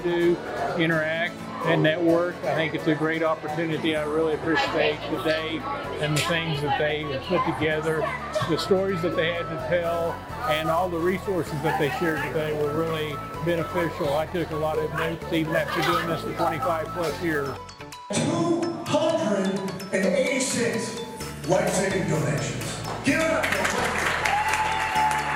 do, interact and network. I think it's a great opportunity. I really appreciate the day and the things that they put together, the stories that they had to tell, and all the resources that they shared today were really beneficial. I took a lot of notes even after doing this for 25 plus years and 86 life-saving donations. Give it up.